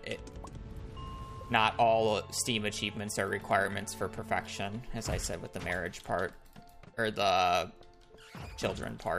it... Not all Steam achievements are requirements for perfection, as I said with the marriage part. Or the children part